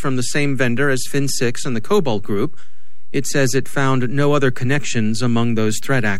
from the same vendor as Fin6 and the Cobalt Group, it says it found no other connections among those threat